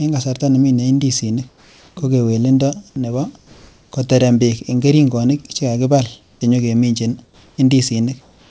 eng kasarta nemine ndisinik ko kewelindo nebo koterem beek eng keringonik che kakibal cho nyekeminji ndisinik,